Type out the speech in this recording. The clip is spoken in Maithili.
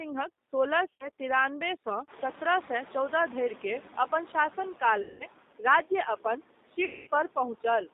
सोलह तिरानबे सँ सत्रह सए चौदह धरि के अपन शासन कालमे राज्य अपन शीर्षपर पहुँचल,